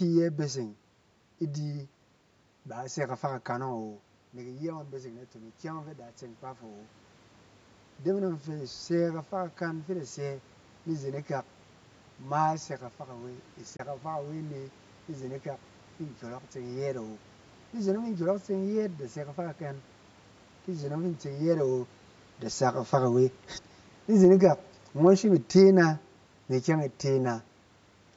a wo. Nek iyɛ ngbɔn beseng naton ikyɛng dɔng nfɛ isɛ kafa kakan fi ida sɛ ni izen ikak ma isɛ kafa kawe. Isɛ kafa kawe me ni izen ikak fi nkyɔrɔk tseng yɛɛt awo. Ni izen yɔng fi nkyɔrɔk tseng yɛɛt ida sɛ katak kakan. Ni izen yɔn fi intseng yɛɛt awo ida sɛ kafa kawe. Ni zen ikak shim ite ana ni ikyɛng e te ana,